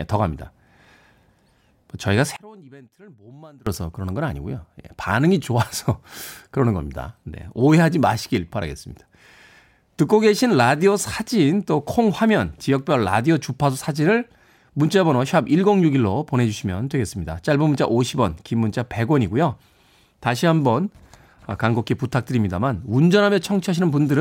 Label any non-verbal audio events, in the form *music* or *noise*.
예, 갑니다. 저희가 새로운 이벤트를 못 만들어서 그러는 건 아니고요. 예, 반응이 좋아서 *laughs* 그러는 겁니다. 네, 오해하지 마시길 바라겠습니다. 듣고 계신 라디오 사진 또 콩 화면 지역별 라디오 주파수 사진을 문자번호 샵 1061로 보내주시면 되겠습니다. 짧은 문자 50원, 긴 문자 100원이고요. 다시 한번 아, 간곡히 부탁드립니다만 운전하며 청취하시는 분들은